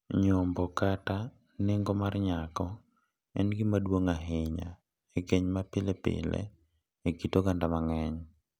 Nyombo, kata “nengo mar nyako,” en gima duong’ ahinya e keny ma pile pile e kit oganda mang’eny.